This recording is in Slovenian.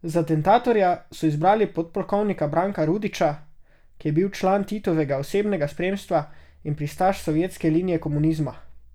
Za atentatorja so izbrali podpolkovnika Branka Rudića, ki je bil član Titovega osebnega spremstva in pristaš sovjetske linije komunizma.